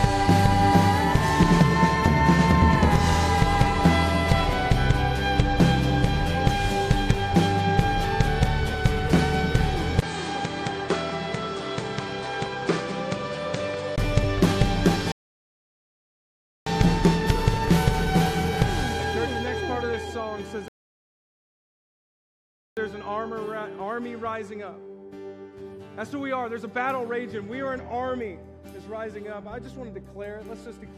That's who we are. There's a battle raging. We are an army that's rising up. I just want to declare it. Let's just